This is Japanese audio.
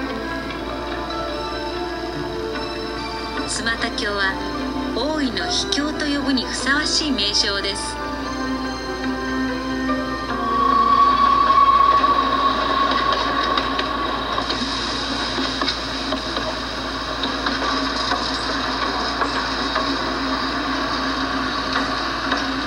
寸又峡は大井の秘境と呼ぶにふさわしい名称です